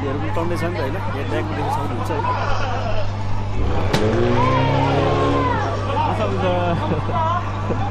हामीहरू पनि टन्डै छ नि त होइन यहाँ ब्यागमा देख्न सक्नुहुन्छ